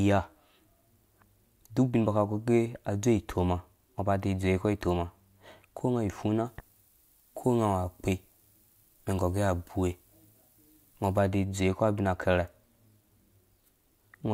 Iya duk ubin mbɔ ka gor gɛ azowɛ itoma ngɔ ba de dzowe kɔ itoma ko nga awu ifuna konga wu akpe mɛn gɔr gɛ abiwe ba de dzowe kɔ abina karheha ngɔ